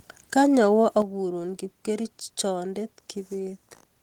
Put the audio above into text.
kany awa akuru kipkerichonde Kibet